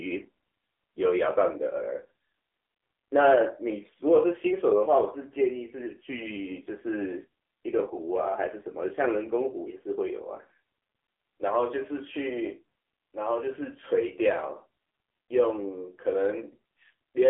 鱼有咬到你的饵。那你如果是新手的话，我是建议是去就是一个湖啊，还是什么，像人工湖也是会有啊。然后就是去，然后就是垂钓，用可能连